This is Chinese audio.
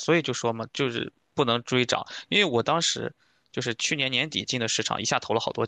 所以就说嘛，就是不能追涨，因为我当时就是去年年底进的市场，一下投了好多